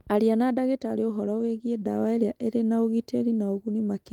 Aria na ndagĩtarĩ ũhoro wĩgiĩ ndawa iria irĩ na ũgitĩri na ũguni makĩria.